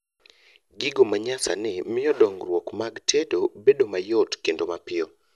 gigo manyasani mio dongruok mag tedo bedo mayot kendo mapiyo